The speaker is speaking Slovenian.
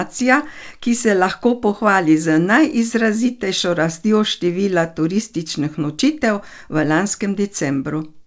ki se lahko pohvali z najizrazitejšo rastjo števila turističnih nočitev v lanskem decembru.